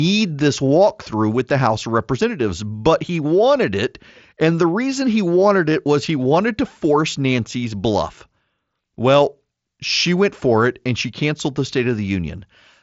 need this walkthrough with the House of Representatives, but he wanted it. And the reason he wanted it was he wanted to force Nancy's bluff. Well, she went for it and she canceled the State of the Union.